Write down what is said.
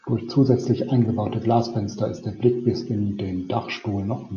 Durch zusätzlich eingebaute Glasfenster ist der Blick bis in den Dachstuhl noch